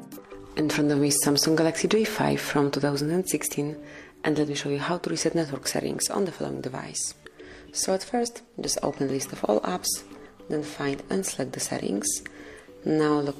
In front of me is Samsung Galaxy J5 from 2016 and let me show you how to reset network settings on the following device. So at first, just open the list of all apps, then find and select the settings. Now locate